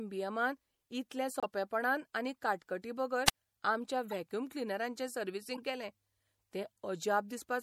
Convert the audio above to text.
कॅम्बियमान इतले सोंपेपणान आनी काटकटीबगर आमच्या व्हॅक्युम क्लिनराचें सर्व्हिसिंग केलें तें अजाप